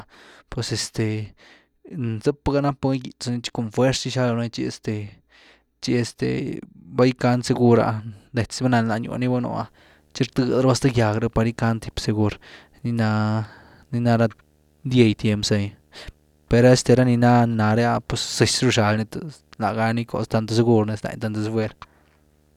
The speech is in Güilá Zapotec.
ah pues este zëpa ga napu que gyckytzu lani tchi cun fuerz gyxalu lani tchi este-tchi este val gycani segur’ah detzni, val lan-gýw ni vá nuu’ah tchi rtëdy ruba stë gýag rh pár gyckani tip segur ni na ni na ara ndyei tiem za gy, per este ra ni naa nare pues este zëzy ru rxal ni, lagani gyco tanto segur nez lany, tanto segur detz-fuer.